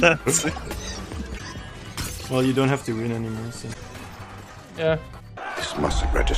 well, you don't have to win anymore, so. Yeah. This mustn't register